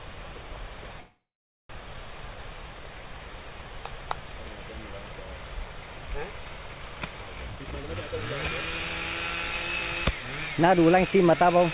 Na đủ lanh sim mà ta không?